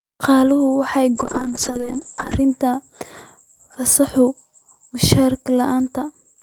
Shaqaaluhu waxay go'aansadeen arrinta fasaxa mushahar la'aanta.